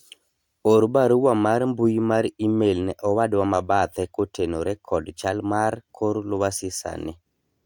or barua mar mbui mar email ne owadwa mabathe kotenore kod chal mar kor lwasi sani